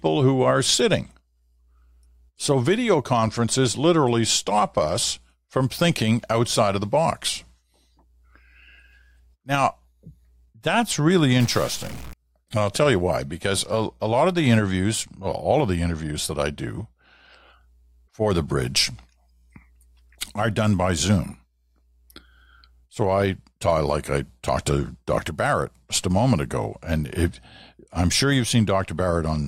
who are sitting. So video conferences literally stop us from thinking outside of the box. Now, that's really interesting. And I'll tell you why, because a, a lot of the interviews, well, all of the interviews that I do for the bridge are done by Zoom. So I talk, like I talked to Dr. Barrett just a moment ago, and if, I'm sure you've seen Dr. Barrett on